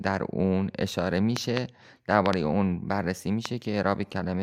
در اون اشاره میشه درباره اون بررسی میشه که اعراب کلمه